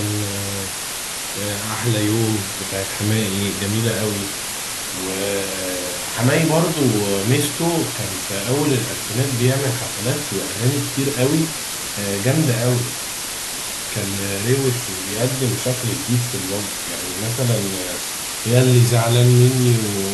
مثلا آه، أحلى يوم بتاعت حماقي جميلة قوي وحماقي برضو ميزته كان في أول الألفينات بيعمل حفلات وأغاني كتير قوي آه، جامدة قوي كان روش وبيقدم شكل جديد في البوب يعني مثلا يا اللي زعلان مني